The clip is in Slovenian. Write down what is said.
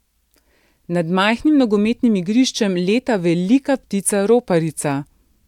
Nad majhnim nogometnim igriščem leta velika ptica roparica.